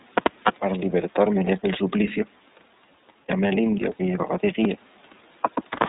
para libertarme de aquel suplicio, llamé al indio que llevaba de guía.